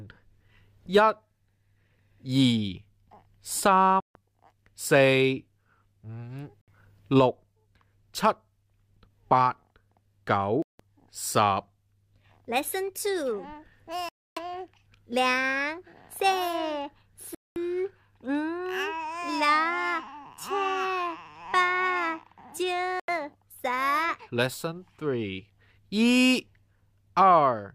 一、二、三、四、五、六、七、八、九、十。Lesson mm, two，兩、三、四、五、六、七、八、九。三。Lesson three，一、二、